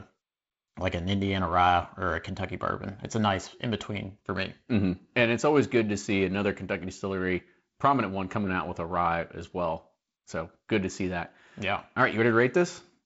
like an Indiana rye or a Kentucky bourbon. It's a nice in between for me. Mm-hmm. And it's always good to see another Kentucky distillery, prominent one, coming out with a rye as well. So good to see that. Yeah. All right, you ready to rate this?